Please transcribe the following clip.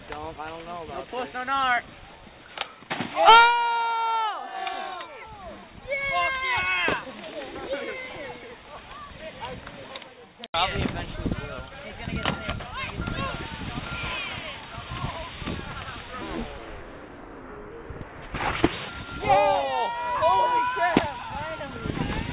dump, I don't know about No plus, no nar. Oh! oh! Yeah! Fuck yeah! yeah! Probably eventually will. He's gonna get sick. Oh! Holy crap!